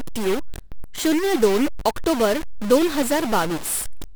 मृत्यू शून्य दोन ॲाक्टोबर दोन हजार बावीस